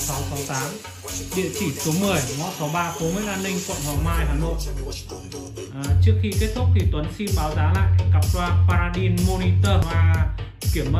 địa chỉ số 10 ngõ 63 phố Nguyễn An Ninh quận Hoàng Mai Hà Nội à, trước khi kết thúc thì Tuấn xin báo giá lại cặp loa Paradin Monitor loa kiểm âm